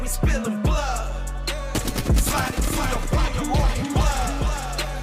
we spilling.